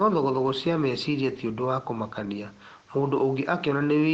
No thogothogo cia meciria ti ũndũ wa kũmakania mũndũ ũngĩ akĩona nĩ